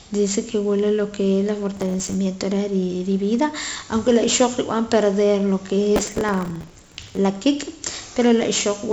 dice ke wula lo es la fortalecimiento reh rivida aunque la ixoq nrib'an perder lo ke es la la kik' pero la ixoq